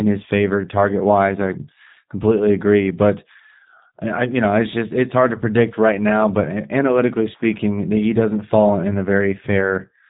his favor target wise. I completely agree, but. I, you know, it's just it's hard to predict right now, but analytically speaking, the, he doesn't fall in a very fair